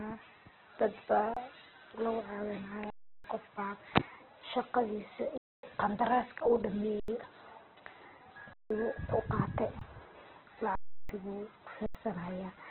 daadba lagaa qadaan haaya qoof baa shaqadiisa qandaraaska uu dameeye ayu kuu qaate lacagtii buu firsaani haaya